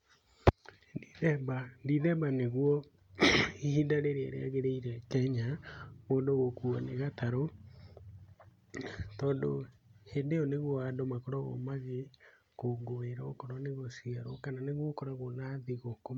Ndithemba nĩguo ihinda rĩrĩa rĩagĩrĩire Kenya mũndũ gũkuo nĩ gatarũ, tondũ hĩndĩ ĩyo nĩguo andũ makoragwo magĩkũngũĩra okorwo nĩ gũciarwo kana nĩguo gũkoragwo na thigũkũ